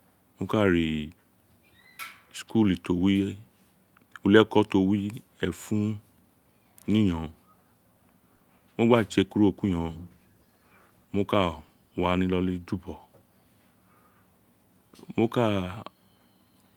mo ka ri ulieko ti o wi efferen ni yon mo gba tse kuro ku ri yon mo ka wa ni iloli ju bo mo ka ri